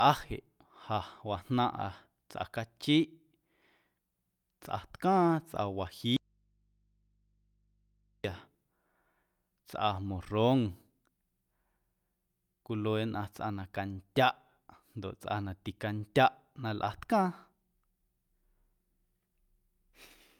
lꞌa jeꞌ ja wajnaⁿꞌa tsꞌacachi, tsꞌatcaaⁿ tsꞌa wajillo, tsꞌa morron cwilue nnꞌaⁿ tsꞌa na candyaꞌ ndoꞌ tsꞌa na ticandyaꞌ na lꞌatcaaⁿ.